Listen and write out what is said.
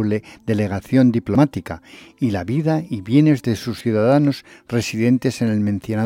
delegación diplomática y la vida y bienes de sus ciudadanos residentes en el mencionado